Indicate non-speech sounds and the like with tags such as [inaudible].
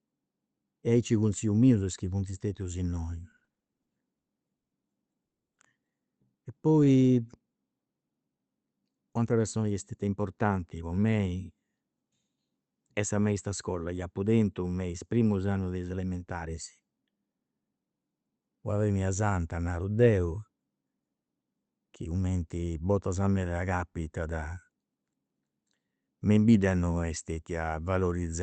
e aici cun tzius mius is chi funt stetius innoi, e poi u' atera persona chi est stetia importanti po mei est sa maista de iscola chi apu tentu me is primus annus de is elementaris. [hesitation] una femina santa, naru deu, chi cumenti bortas medas capitada me in bidda non est stetia valorizzada